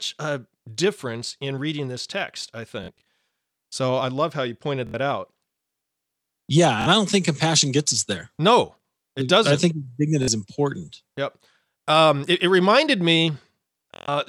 a difference in reading this text, I think. So I love how you pointed that out. Yeah. And I don't think compassion gets us there. No, it doesn't. I think dignity is important. Yep. Um, it, it, reminded me, uh,